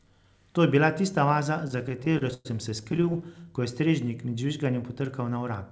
To je bila tista vaza, za katero sem se skril, ko je strežnik med žvižganjem potrkal na vrata.